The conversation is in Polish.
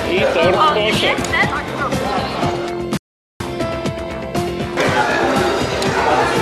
tort poszedł. Tak,